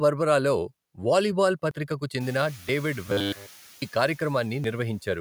బార్బరాలో volleyball పత్రికకు చెందిన David Wilk, ఈ కార్యక్రమాన్ని నిర్వహించారు.